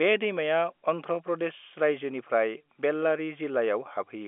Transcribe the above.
बे दैमाआ अन्ध्र प्रदेश रायजोनिफ्राय बेल्लारि जिल्लायाव हाबहैयो।